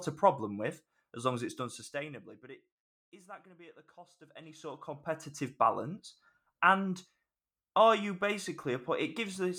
a problem with as long as it's done sustainably. But it is that going to be at the cost of any sort of competitive balance? And are you basically appoint? It gives the